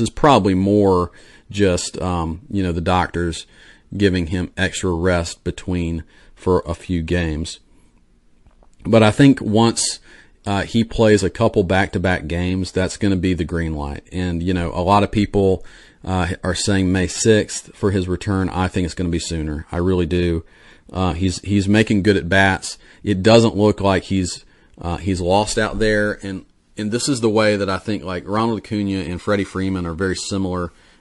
is probably more just, um, you know, the doctors giving him extra rest between for a few games. But I think once uh, he plays a couple back-to-back games, that's going to be the green light. And, you know, a lot of people – uh, are saying May 6th for his return. I think it's going to be sooner. I really do. Uh, he's he's making good at bats. It doesn't look like he's uh, he's lost out there, and and this is the way that I think like Ronald Acuna and Freddie Freeman are very similar.